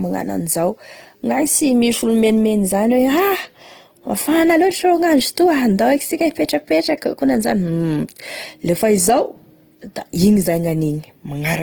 magnano an'izao, gn'agny sy misy olo mimenimeny zao hoe ah mafana loatry ro gn'andro toa, andao eky asika hipetrapetraky akonan'izany, hum lefa izao da igny zany gn'anigny magnaraky